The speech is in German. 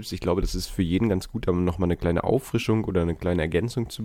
Ich glaube, das ist für jeden ganz gut, um nochmal eine kleine Auffrischung oder eine kleine Ergänzung zu